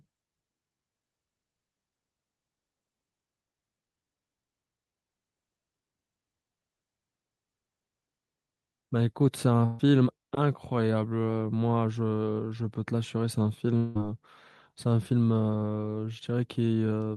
Ben écoute, c'est un film incroyable. Euh, Moi, je, je peux te l'assurer, c'est un film, euh, c'est un film, euh, je dirais, qui, euh,